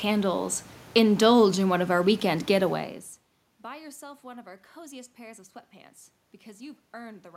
candles. Indulge in one of our weekend getaways. Buy yourself one of our coziest pairs of sweatpants because you've earned the